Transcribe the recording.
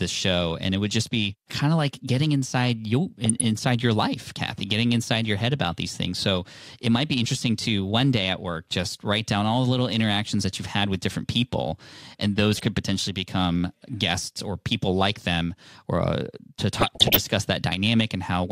the show. And it would just be kind of like getting inside you in, inside your life, Kathy, getting inside your head about these things. So it might be interesting to one day at work just write down all the little interactions that you've had with different people, and those could potentially become guests or people like them, or uh, to talk to discuss that dynamic and how one